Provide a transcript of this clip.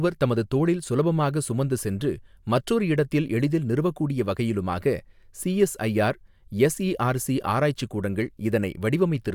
ஒருவர் தமது தோளில் சுலபமாக சுமந்து சென்று மற்றொரு இடத்தில் எளிதில் நிறுவக்கூடிய வகையிலுமாக சிஎஸ்ஐஆர் எஸ்ஈஆர்சி ஆராய்ச்சிக் கூடங்கள் இதனை வடிவமைத்து